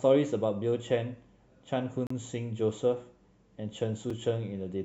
stories about Bill Chen Chan Khun Sing Joseph and Chen Sucheng in the